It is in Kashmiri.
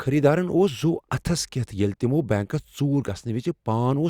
خریدارن اوس زو اتھس کیتھ ییٚلہ تمو بنٛکس ژُور گژھنہٕ وز پان اوس